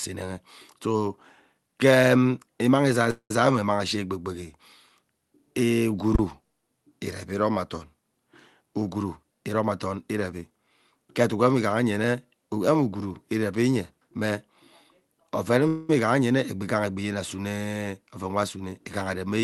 inene gee imang izaiza we amang ashi egbe gbehi ee ugwuru irep iromadom, ugwuru iromadom erevi, ke etuk nwe igha nyene nwe ugwuru irevi oven mme ighaha nyene ke egbi ighaha egbi egbi asunce oven nwe asune igha areme